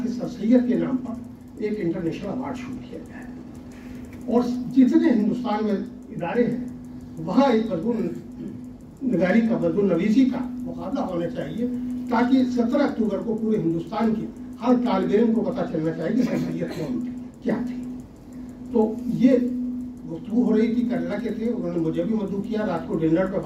कि सर सैद के नाम पर एक इंटरनेशनल अवार्ड शुरू किया है और जितने हिंदुस्तान में इदारे हैं वहाँ एक बदबुल नगारी का बदबुल नवीसी का मुकाबला होना चाहिए ताकि सत्रह अक्टूबर को पूरे हिंदुस्तान के हर तालब को पता चलना चाहिए कि सर सैद कौन क्या थी तो ये गुफ्तु हो रही थी केरला के थे उन्होंने मुझे भी मदद किया रात को डिनर पर